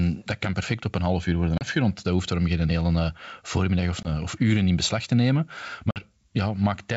en dat kan perfect op een half uur worden afgerond. Dat hoeft daarom geen hele uh, voormiddag of, eh, of uren in beslag te nemen. Maar ja, maak